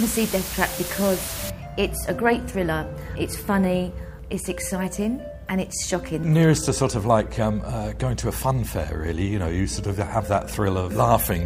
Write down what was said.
and see Deathtrap because it's a great thriller. It's funny, it's exciting, and it's shocking. Nearest to sort of like um, uh, going to a fun fair, really. You know, you sort of have that thrill of laughing,